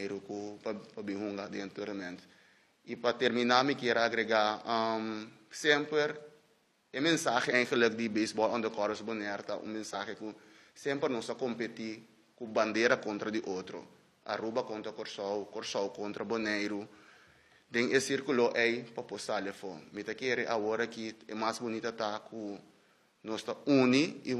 cu pa, para bihunga de entorment. E para terminar me quero agregar um, sempre a mensagem eigenlijk di baseball undercores bonerta, uma mensagem cu sempre não se competir com bandeira contra de outro. Aruba contra Corsol, Corsol contra Boneiro, Den e circulou aí para postar telefone. Mita quer a hora que é mais bonita tá com nós uni e